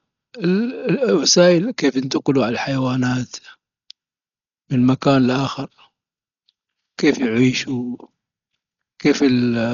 كيف ينتقلوا كيف يعيشوا